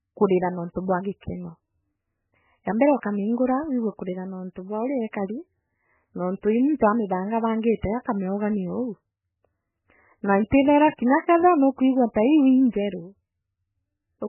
kuria nontu bwa gikeno ya mbele ukamiiungura wigue kurira nontu bwa uriekari nontu ii muntu aa mibanga bangite akami ingania na itithiaire kinya kethira nukwigua ta iu injeru